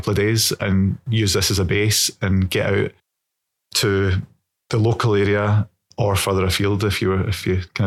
of days and use this as a base and get out to the local area or further afield if you were, if you kind